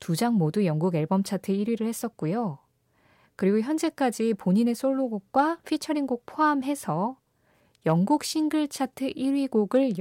두 장 모두 영국 앨범 차트 1위를 했었고요. 그리고 현재까지 본인의 솔로곡과 피처링곡 포함해서 영국 싱글 차트 1위 곡을